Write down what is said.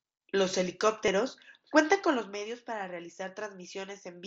Los helicópteros cuentan con los medios para realizar transmisiones en